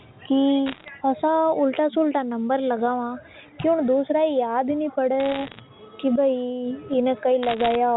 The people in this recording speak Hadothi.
जसा की उन में कोई स भी उल्टा सुलटा नंबर डाल दा या फेर कोई को भी नाम डाल था या फिर पैटर्न लगा